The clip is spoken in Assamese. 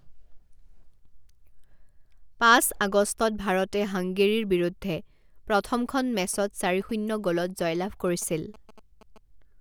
পাঁচ আগষ্টত ভাৰতে হাংগেৰীৰ বিৰুদ্ধে প্ৰথমখন মেচত চাৰি শূণ্য গ'লত জয়লাভ কৰিছিল।